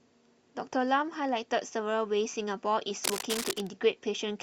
Doctor Lam highlighted several ways Singapore is working to integrate patient